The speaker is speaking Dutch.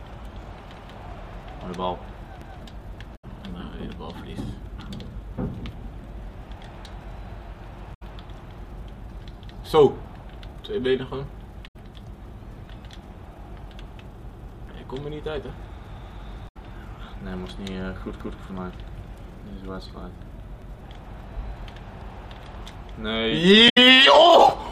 de oh. bal. de nou, bal verlies. Zo! Twee benen gewoon. Ik kom er niet uit, hè? Nee, moest niet eh, goed genoeg voor mij. Deze wedstrijd. Nee. Ah!